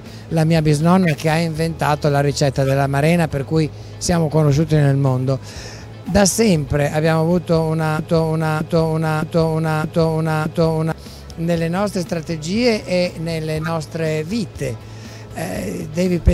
la mia bisnonna che ha inventato la ricetta della marena per cui siamo conosciuti nel mondo. Da sempre abbiamo avuto una, nelle nostre strategie e nelle nostre vite. Eh, devi